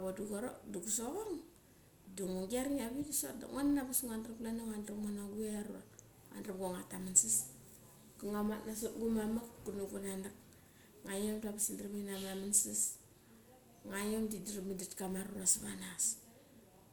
do gu soching da ngu guer nge avik the da sot. Ngo da angabas ngua daram ia nguna guer ura ngua taman sas, doki ngoa mat nasot gu mamak da gunanak. Ngaiom da indram indat kama aruru savat a nas.